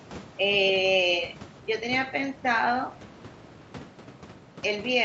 Eh, yo tenía pensado el